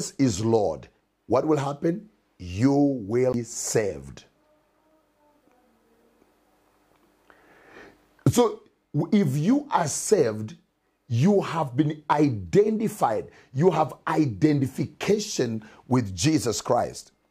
is Lord, what will happen? You will saved. So if you are saved, you have been identified. You have identification with Jesus Christ.